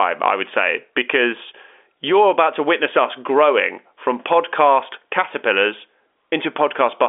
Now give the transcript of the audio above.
time, I would say, because you're about to witness us growing from podcast caterpillars into podcast